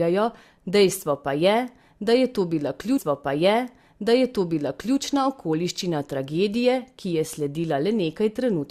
dejstvo pa je, da je to bila ključna okoliščina tragedije, ki je sledila le nekaj trenutkov